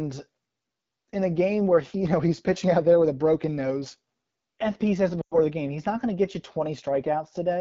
in a game where he, you know, he's pitching out there with a broken nose, FP says it before the game, he's not going to get you 20 strikeouts today.